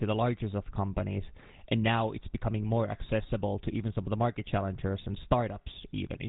to the largest of companies, and now it's becoming more accessible to even some of the market challengers and startups, even in